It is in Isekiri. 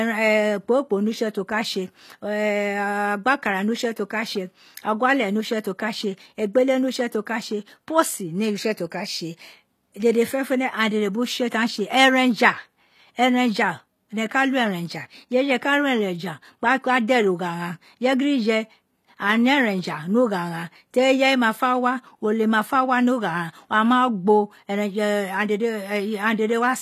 Okpohoro kpo nu tse ti o ka tse agbakara ne utse ti o ka tse, egbele ne utse ti o ka tse iposi ne utse ti o ka tse dede fenefefe aghan dede biri utse ti aghan ka tse, eren ja erenfa ene ks lo erenja ireye gidife ka lo erenja gba dere ugha aghan ireye gidife aghan ne erenja ni ugha aghan, teri irefe gidife ma fe wa, ole ma fe wa ni ugha agha agha ma gbo aghan dede wa